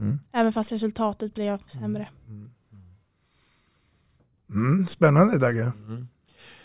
Mm. Även fast resultatet blev sämre. Mm. Mm. mm, spännande Dagge. Mm.